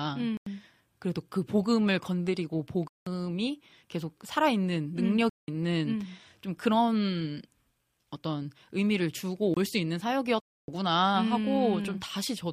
음. 그래도 그 복음을 건드리고 복음이 계속 살아있는 음. 능력이 있는 음. 좀 그런 어떤 의미를 주고 올 수 있는 사역이었던 거구나 하고 음. 좀 다시